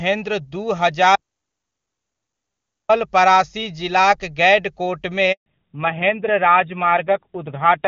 महेन्द्र दू हजार नवलपरासी जिलाक गैडकोटमे, महेन्द्र राजमार्गक उद्घाटन